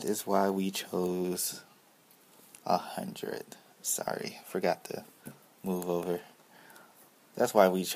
is why we chose a hundred. Sorry, forgot to move over. That's why we